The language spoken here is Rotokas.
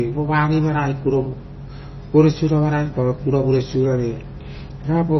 vareiva ragai, roresiurava raepao vo kurarea, viapau